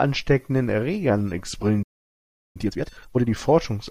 hochansteckenden Erregern experimentiert wird, wurde die Forschungseinrichtung